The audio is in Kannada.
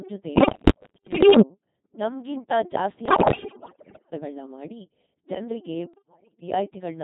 ನಮ್ಜೊತೆ ಪೈಪೋಟಿಗಿಳ್ದಿರೋರು ನಮ್ಗಿಂತ ಜಾಸ್ತಿ ಆಕರ್ಷಕ್ವಾದ್ ಪ್ರಚಾರಗಳ್ನ ಮಾಡಿ, ಜನ್ರಿಗೆ ಭಾರೀ ರಿಯಾಯ್ತಿಗಳ್ನ